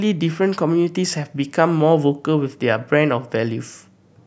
different communities have become more vocal with their brand of values